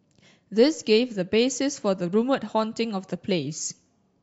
this gave the basis for the rumoured haunting of the place